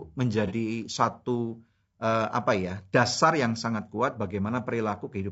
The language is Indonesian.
menjadi satu uh, apa ya dasar yang sangat kuat bagaimana perilaku kehidupan